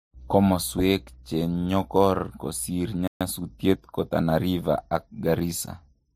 Komoswek chenkonyor kosir nyasutiet ko Tana river ak Garrisa